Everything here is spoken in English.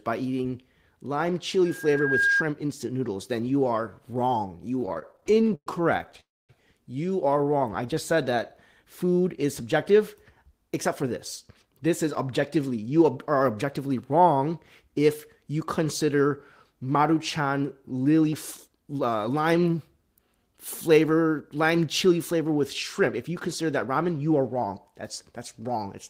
by eating, lime chili flavor with shrimp instant noodles, then you are wrong. You are incorrect. You are wrong. I just said that food is subjective, except for this. This is objectively, you are objectively wrong if you consider Maruchan lily f- uh, lime flavor, lime chili flavor with shrimp. If you consider that ramen, you are wrong. That's that's wrong. It's